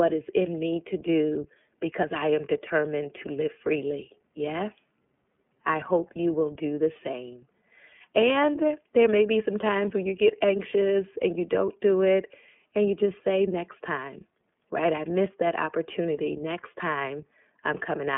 what is in me to do because I am determined to live freely. Yes? I hope you will do the same. And there may be some times when you get anxious and you don't do it and you just say, next time, right? I missed that opportunity. Next time, I'm coming out